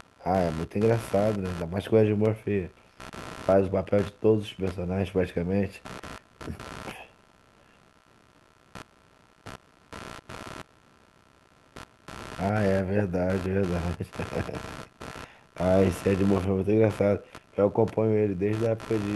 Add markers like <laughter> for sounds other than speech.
Ah, é muito engraçado, né? Ainda mais que o Ed Murphy faz o papel de todos os personagens, praticamente. Ah, é verdade, é verdade. <laughs> Ah, esse Ed Murphy é muito engraçado. Eu acompanho ele desde a época